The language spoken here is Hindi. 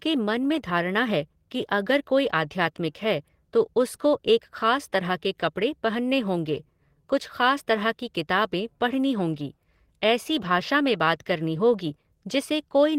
मन में धारणा है कि अगर कोई आध्यात्मिक है तो उसको एक खास तरह के कपड़े पहनने होंगे, कुछ खास तरह की किताबें पढनी होंगी, ऐसी भाषा में बात करनी होगी जिसे कोई